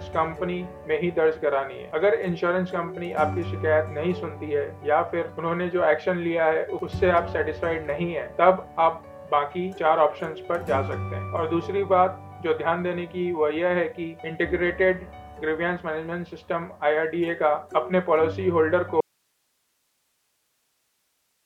company में ही दर्ज करानी है अगर इंश्योरेंस कंपनी आपकी शिकायत नहीं सुनती है या फिर उन्होंने जो एक्शन लिया है उससे आप सेटिस्फाइड नहीं है तब आप बाकी चार ऑप्शन पर जा सकते हैं और दूसरी बात जो ध्यान देने की वह यह है कि integrated grievance management system I का अपने पॉलिसी होल्डर को